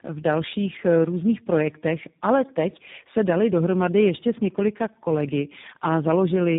v dalších eh, různých projektech, ale teď se dali dohromady ještě s několika kolegy a založili